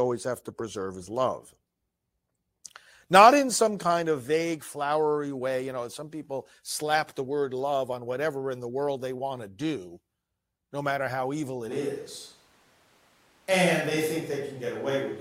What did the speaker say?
always have to preserve is love not in some kind of vague, flowery way. You know, some people slap the word love on whatever in the world they want to do, no matter how evil it is. And they think they can get away with